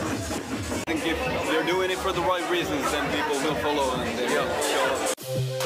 it for the right reasons, then people will follow and they uh, will show up.